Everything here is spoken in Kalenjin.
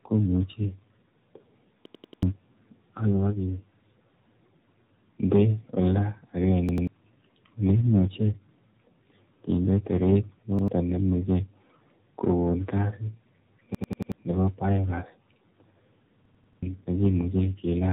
komuche kiyum ak ibokinde olda agenge oleimuche kinde teret noton neimuche kogon gasit noton nebo biogas noton nekimuche kilal